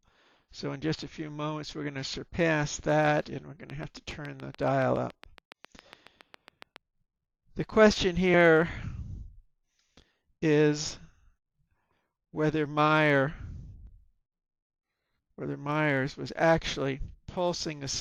So in just a few moments, we're going to surpass that and we're going to have to turn the dial up. The question here is whether Meyer whether Meyers was actually pulsing the